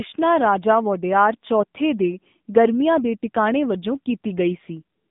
ਕ੍ਰਿਸ਼ਨਾਰਾਜਾ ਵੋਡੇਯਾਰ ਚੌਥੇ ਦੇ ਗਰਮੀਆਂ ਦੇ ਟਿਕਾਣੇ ਵਜੋਂ ਕੀਤੀ ਗਈ ਸੀ।